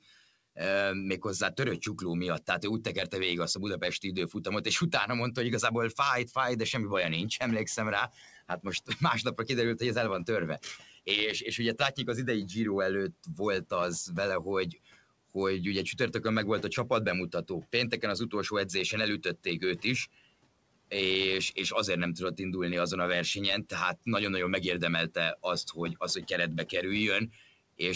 méghozzá törött csukló miatt, tehát ő úgy tekerte végig azt a budapesti időfutamot, és utána mondta, hogy igazából fájt, fájt, de semmi baja nincs, emlékszem rá, hát most másnapra kiderült, hogy ez el van törve. És, és ugye látjuk az idei Giro előtt volt az vele, hogy hogy ugye csütörtökön meg volt a bemutató pénteken az utolsó edzésen elütötték őt is, és, és azért nem tudott indulni azon a versenyen, tehát nagyon-nagyon megérdemelte azt, hogy, az, hogy keretbe kerüljön, és hát